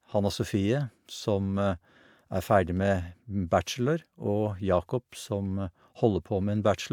Hanna Sofie, som er ferdig med bachelor, og Jacob, som holder på med en bachelor.